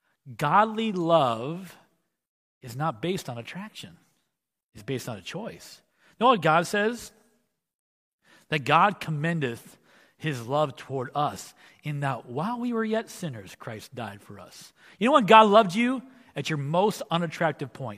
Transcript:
godly love is not based on attraction, it's based on a choice. You know what God says? That God commendeth his love toward us in that while we were yet sinners, Christ died for us. You know when God loved you? At your most unattractive point.